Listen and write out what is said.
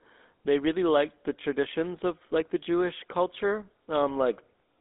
they really liked the traditions of like the Jewish culture, um, like